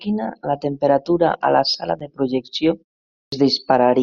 màquina, la temperatura a la sala de projecció es dispararia.